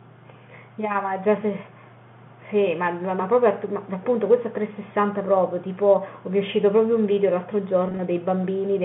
Yeah, ma già se... Sì, ma, ma- ma proprio att- ma- appunto questo a 360 proprio, tipo mi è uscito proprio un video l'altro giorno dei bambini, dei